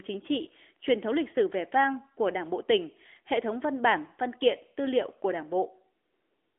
chính trị, truyền thống lịch sử vẻ vang của Đảng bộ tỉnh, hệ thống văn bản, văn kiện, tư liệu của Đảng bộ.